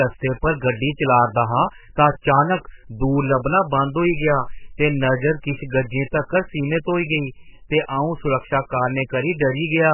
रस्ते पर गड्डी चला‘रदा हा तां चानक दूर लब्भना बंद होई गेआ ते नजर किश गजें तगर सीमत होई गेई ते अ‘ऊं सुरक्षा कारणें करी डरी गेआ